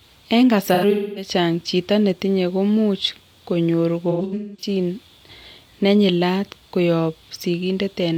En kasarwek chechang', chito netinye komuch konyoru kobun gene nenyilat koyob sigindet en